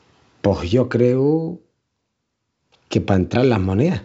Pos yo creu que pa entral las moneas.